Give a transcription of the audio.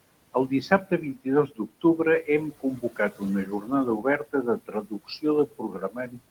El dissabte vint-i-dos d'octubre hem convocat una Jornada oberta de traducció de programari lliure.